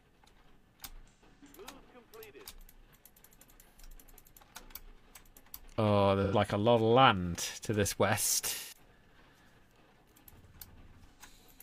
Oh, there's like a lot of land to this west.